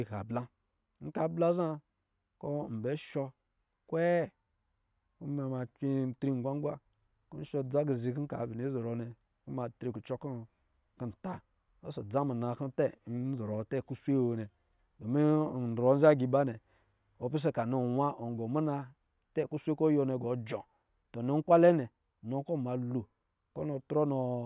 ka bla nka bla zaa kɔ̄ nɛ shɔ cwe kɔ̄ na du cwe dri ngwagwa kɔ̄ shɔ dza kisi kɔ̄ nka bini zɔrɔ nnɛ kɔ̄ ma tre kucɔ kɔ̄ kɔ̄ ta, ɔsɔ̄ dza muna kɔ̄ tɛ kuswe wɔ nnɛ duma ɔ zɔn nza aga iba nnɛ ɔpisɛ ka nɔ nwa wɔ gɔ muna tɛ kuswe kɔn yiwɔ nnɛ gɔ jɔ. Nɔ nkwalɛ nnɛ, nɔ kɔ̄ ma lo kɔ nɔ trɔ nɔ